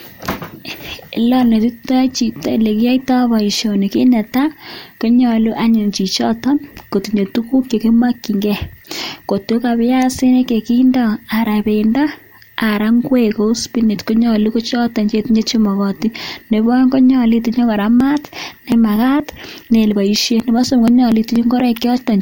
Oleonetitoi chito ole kiyoito boisioni, kit ne tai konyolu anyun chichoto kotinye tuguk che kimokinge. Kotko ka biasinik che kindo anan bendo ana ngwek kou spinach konyolu kochoto che tinye che mogotin. Nebo oeng konyolu itinye kora maat nemagat en ele iboishen. Nebo somok konyolu itinye ngoroik choto ch eiboisien